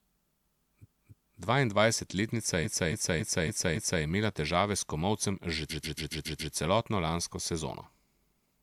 Dvaindvajsetletnica je imela težave s komolcem že celotno lansko sezono.